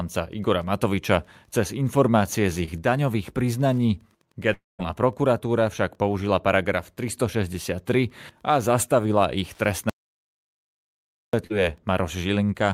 Igora Matoviča cez informácie z ich daňových priznaní. Generálna prokuratúra však použila paragraf 363 a zastavila ich trestné vysvetľuje Maroš Žilinka.